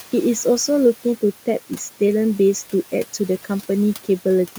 IT is also looking to tap its talent base to add to the company's capabilities